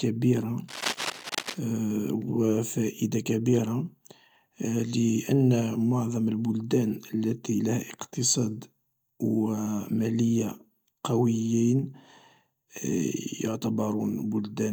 كبيرة و فائدة كبيرة لأن معظم البلدان التي لها إقتصاد و مالية قويين، يعتبرون بلدان